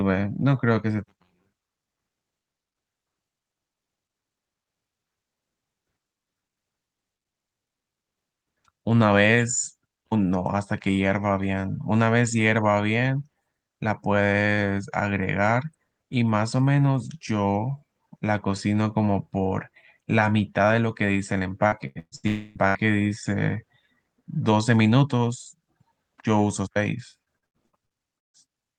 sirve, no creo que se... Una vez, un- no, hasta que hierva bien. Una vez hierva bien. la puedes agregar y más o menos yo la cocino como por la mitad de lo que dice el empaque. Si empaque dice 12 minutos, yo uso seis